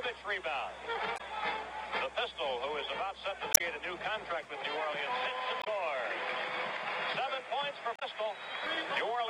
rebound. The Pistol, who is about set to negotiate a new contract with New Orleans, sits and scores for Pistol. New Orleans